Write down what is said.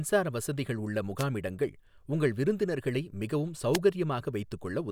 மின்சார வசதிகள் உள்ள முகாமிடங்கள் உங்கள் விருந்தினார்களை மிகவும் சௌகரியமாக வைத்துக்கொள்ள